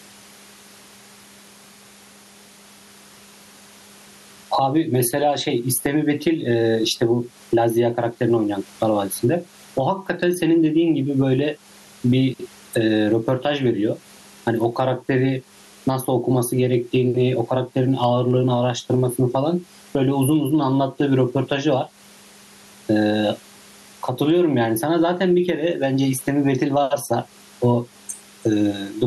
Abi mesela şey İstemi Betil e, işte bu Lazia karakterini oynayan Kurtlar Vadisi'nde. O hakikaten senin dediğin gibi böyle bir e, röportaj veriyor. Hani o karakteri nasıl okuması gerektiğini, o karakterin ağırlığını araştırmasını falan böyle uzun uzun anlattığı bir röportajı var. E, katılıyorum yani sana. Zaten bir kere bence İstemi Betil varsa o e,